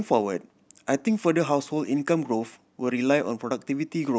forward I think further household income growth will rely on productivity